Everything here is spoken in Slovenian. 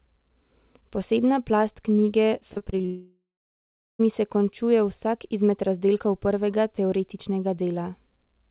Posebna plast knjige so priloge, se končuje vsak izmed razdelkov prvega, teoretičnega dela.